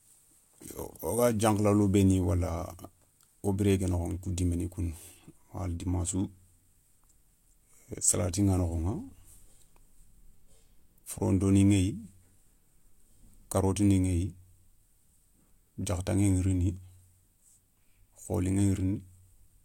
Wo ga diankhalalou bénou wala wo biréyé ké nokhoηa kou dimani koundou ma wala dimassou salati ηa nokho ηa forontoni ηéyi karotini ηéyi, diakhatanηé ηa rini, kholiηé ηa rini,